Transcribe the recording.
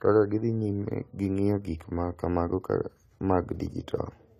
Kaka gidhi nyime gi ng’iyo gik ma kamago mag dijital.